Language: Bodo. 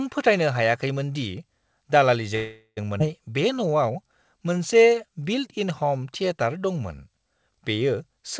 फोथायनो हायाखैमोन दि दालालिजों मोन्नाय बे न'आव मोनसे बिल्ट-इन ह'म थिएटार दंमोन। बेयो